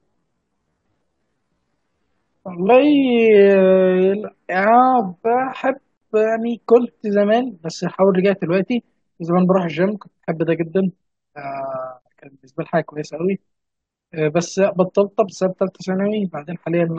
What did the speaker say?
والله آه، لا، اه بحب يعني كنت زمان بس حاول رجعت دلوقتي زمان بروح الجيم كنت بحب ده جدا آه كان بالنسبه لي حاجه كويسه قوي آه بس بطلت بسبب ثالثه ثانوي بعدين حاليا لا